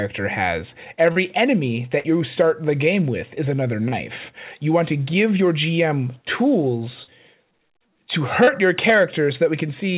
character has, every enemy that you start the game with is another knife. You want to give your GM tools to hurt your character so that we can see